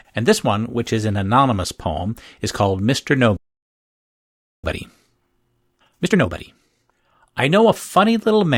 And this one, which is an anonymous poem, is called Mr. Nobody. Mr. Nobody. I know a funny little